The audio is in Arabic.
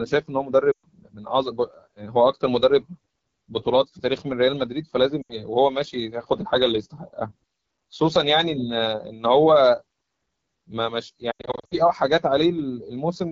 انا شايف ان هو مدرب من اعظم يعني هو اكتر مدرب بطولات في تاريخ من ريال مدريد فلازم وهو ماشي ياخد الحاجه اللي يستحقها خصوصا يعني ان ان هو ما مش يعني هو في اه حاجات عليه الموسم